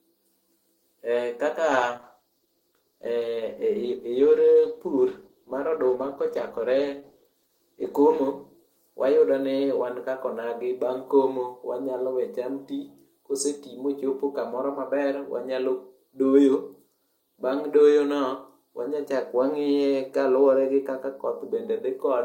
En kaka yor pur mar oduma kochakore e komo wayudoni, wan kaka onagi bang' komo to wanyalo we cham ti, koseti mochopo kamoro maber wanyalo doyo, bang' doyono to wanyalo chako wang'iye kaluwore gi kaka koth bende dhi kode.